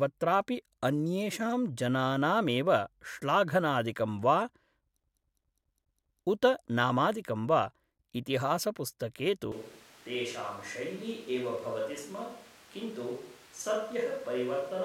सर्वत्रापि अन्येषां जनानामेव श्लाघनादिकं वा उत नामादिकं वा इतिहासपुस्तके तु तेषां शैली एव भवति स्म किन्तु सद्यः परिवर्तनं जायमानम्